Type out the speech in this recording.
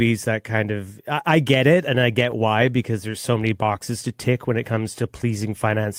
movies that kind of I, I get it and I get why because there's so many boxes to tick when it comes to pleasing financiers